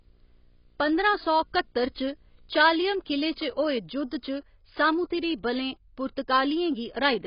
पंदरां सौ कत्तर च, चालियम किले च होए जुद्ध च सामूतिरी बलें पुर्तगालियें गी र्‌हाई